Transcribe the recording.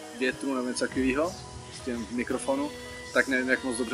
větru nebo něco takového s tím mikrofonu, tak nevím, jak moc dobře